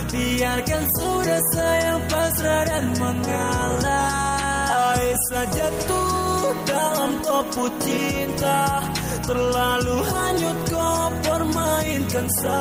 Biarkan sudah sayang pasrah dan mengalah Aisyah jatuh dalam topu cinta Terlalu hanyut kau permainkan